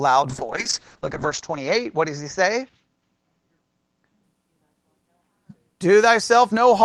loud voice. Look at verse 28. What does he say? Do thyself no